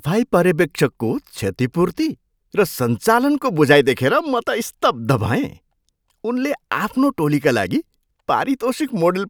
सफाई पर्यवेक्षकको क्षतिपूर्ति र सञ्चालनको बुझाइ देखेर म त स्तब्ध भएँ। उनले आफ्नो टोलीका लागि पारितोषिक मोडेल